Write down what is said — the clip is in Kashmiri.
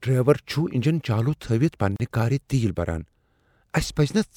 ڈرائیور چُھ انجن چالو تھٲوِتھ پننہ كارِ تیل بران ۔ اسہِ پزِ نا